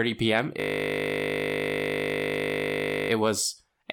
p.m., it was a